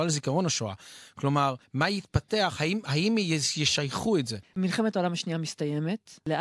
לזיכרון השואה. כלומר, מה יתפתח, האם, האם ישייכו את זה? מלחמת העולם השנייה מסתיימת, לאט